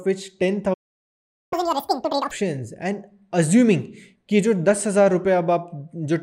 which ten thousand you are risking to trade option and assuming कि जो दस हज़ार रुपये अब आप जो